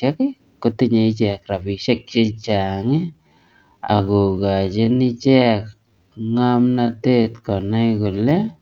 kotinye ichek rabisiek chechang, akokochin ichek ngomnotet konai kole,